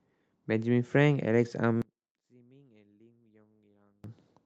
Benjamin Frank Alex Ziming and Lim Yong Liang